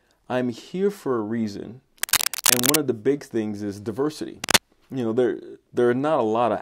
I'm here for a reason. And one of the big things is diversity you know, there there are not a lot of